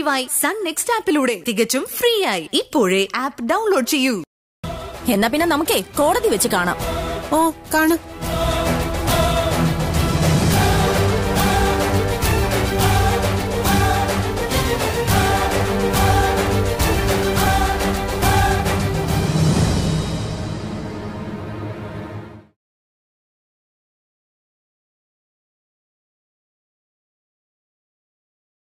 sun next ആപ്പിലൂടെ തികച്ചും free ആയി ഇപ്പോഴേ ആപ്പ് ഡൗൺലോഡ് ചെയ്യൂ എന്നാ പിന്നെ നമുക്കേ കോടതി വെച്ച് കാണാം ഓ കാണാം